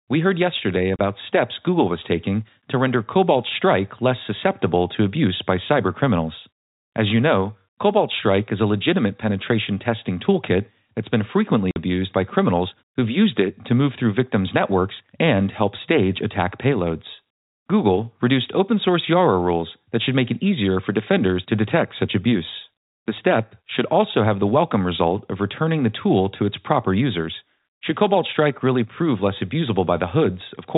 We heard yesterday about steps Google was taking to render Cobalt Strike less susceptible to abuse by cybercriminals. As you know, Cobalt Strike is a legitimate penetration testing toolkit that's been frequently abused by criminals who've used it to move through victims' networks and help stage attack payloads. Google reduced open source Yara rules that should make it easier for defenders to detect such abuse. The step should also have the welcome result of returning the tool to its proper users, should Cobalt Strike really prove less abusable by the hoods, of